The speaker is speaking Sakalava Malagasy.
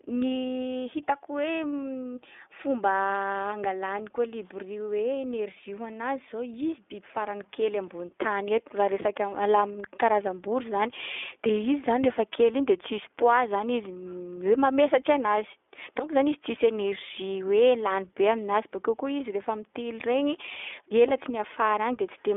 Ny hitako hoe fomba angalan’ny kôlibria hoe energie ho anazy zao, izy biby faran’ny kely ambony tany eto raha resaky am- laha am'karazam-boro zany. De izy zany rehefa kely iny de tsisy poids zany izy hoe mamesatry anazy. Donc zany izy tsisy energie hoe lany be aminazy. Bakeo koa izy refa mitily regny, helatsiny afara any de tsy de